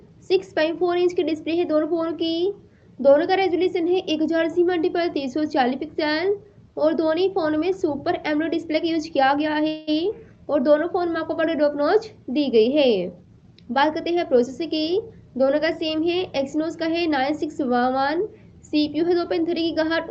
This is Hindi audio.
सिक्स पॉइंट फोर इंच की डिस्प्ले है दोनों फ़ोन की दोनों का रेजोल्यूशन है एक हज़ार अस्सी मल्टीपल तीन सौ चालीस पिक्सल और दोनों ही फ़ोन में सुपर एमरो डिस्प्ले का यूज किया गया है और दोनों फ़ोन में आपको बड़ा डोपनोच दी गई है बात करते हैं प्रोसेसर की दोनों का सेम है एक्सनोस का है nine six one C P U है दो पॉइंट थ्री की गाहट